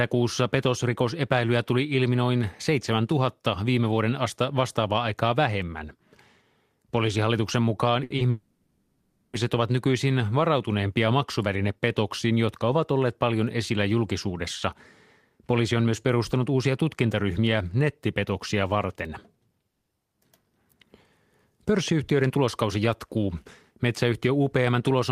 Tammi-kesäkuussa petosrikosepäilyä tuli ilmi noin 7000 viime vuoden vastaavaa aikaa vähemmän. Poliisihallituksen mukaan ihmiset ovat nykyisin varautuneempia maksuvälinepetoksiin, jotka ovat olleet paljon esillä julkisuudessa. Poliisi on myös perustanut uusia tutkintaryhmiä nettipetoksia varten. Pörssiyhtiöiden tuloskausi jatkuu. Metsäyhtiö UPMn tulos